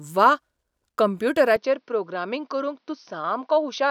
व्वा! कंप्युटराचेर प्रोग्रामिंग करूंक तूं सामको हुशार .